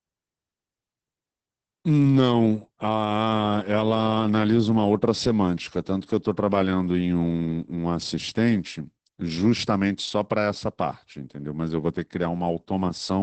Não, a- ela analisa uma outra semântica, tanto que eu estou trabalhando em um, um assistente justamente só para essa parte, entendeu? Mas eu vou ter que criar uma automação